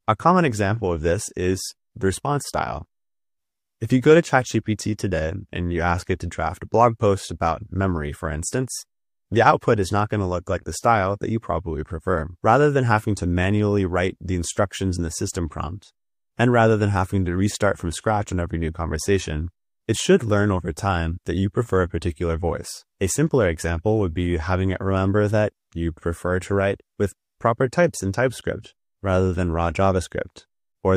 A common example of this is the response style. If you go to ChatGPT today and you ask it to draft a blog post about memory, for instance, the output is not going to look like the style that you probably prefer. Rather than having to manually write the instructions in the system prompt, and rather than having to restart from scratch on every new conversation, it should learn over time that you prefer a particular voice. A simpler example would be having it remember that you prefer to write with proper types in TypeScript rather than raw JavaScript, or